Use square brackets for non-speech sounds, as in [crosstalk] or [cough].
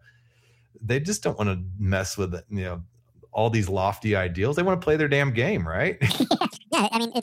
they just don't want to mess with it, you know, all these lofty ideals. They want to play their damn game, right? [laughs] yeah. Yeah. I mean,